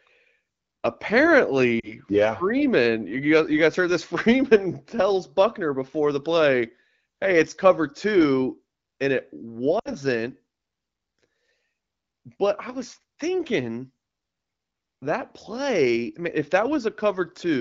Apparently, yeah. Freeman, you, you guys heard this. Freeman tells Buchner before the play, "Hey, it's cover two, and it wasn't." But I was thinking that play, I mean, if that was a cover two